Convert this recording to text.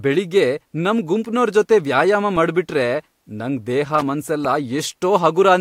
ಬೆಳಿಗ್ಗೆ ನಮ್ ಗುಂಪ್ನೋರ್ ಜೊತೆ ವ್ಯಾಯಾಮ ಮಾಡ್ಬಿಟ್ರೆ ನಂಗ್ ದೇಹ ಮನ್ಸೆಲ್ಲ ಎಷ್ಟೋ ಹಗೂರ